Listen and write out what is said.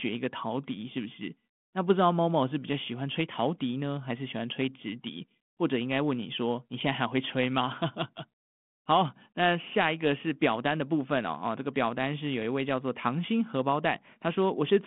学一个陶笛，是不是？那不知道某某是比较喜欢吹陶笛呢，还是喜欢吹直笛？或者应该问你说，你现在还会吹吗？好，那下一个是表单的部分哦。哦，这个表单是有一位叫做糖心荷包蛋，他说我是